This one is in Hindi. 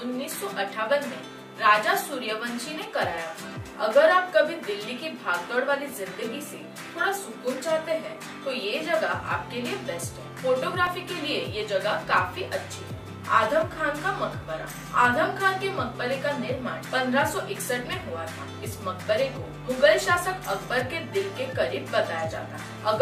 उन्नीस में राजा सूर्यवंशी ने कराया था अगर आप कभी दिल्ली की भागदौड़ वाली जिंदगी से थोड़ा सुकून चाहते हैं तो ये जगह आपके लिए बेस्ट है फोटोग्राफी के लिए ये जगह काफी अच्छी है आदम खान का मकबरा आदम खान के मकबरे का निर्माण 1561 में हुआ था इस मकबरे को मुगल शासक अकबर के दिल के करीब बताया जाता है